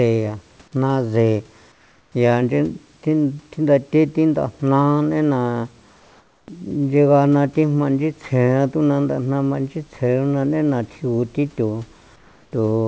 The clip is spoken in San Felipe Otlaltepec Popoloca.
tsee jna tsee yaa nchi thjindathe thi ndajna nena nchiga na thi jma nchitsje naa ato ndajna jma nchitsje nei na tjigu thi tho tho